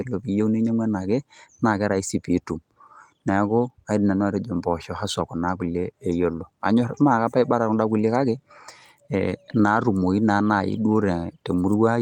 niyieu ninyiangu anaake naa keraisi pitum. Niaku kaidim nanu atejo mposho , hashwa kuna kulie eyiolo. Mme kaiba taa kunda kulie kake inaatumoyu naa duo temurua ai